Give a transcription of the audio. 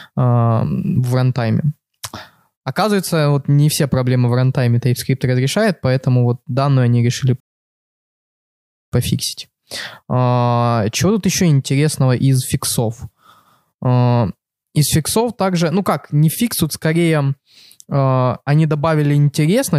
в рантайме. Оказывается, вот не все проблемы в рантайме TypeScript разрешает, поэтому вот данную они решили пофиксить. А, чего тут еще интересного из фиксов? А, из фиксов также, ну как, не фикс, тут скорее а, они добавили интересность.